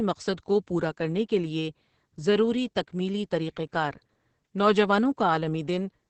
مقصد کو پورا کرنے کے لیے ضروری تکمیلی طریق کار نوجوانوں کا عالمی دن